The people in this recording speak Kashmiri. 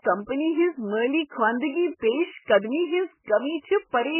کمپنی ہنز مٲلی خواندگی پیش قدمی ہنز کمی چھ